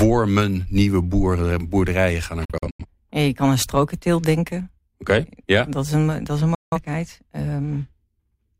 vormen nieuwe boeren, boerderijen gaan er komen? je kan een strokenteelt denken. Oké, ja. Dat is een, dat is een mogelijkheid. Ehm,